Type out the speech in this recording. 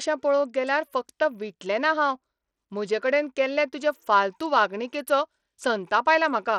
तशें पळोवंक गेल्यार, फकत विटलेंना हांव. म्हजेकडेन केल्ले तुजे फालतू वागणुकेचो संताप आयला म्हाका.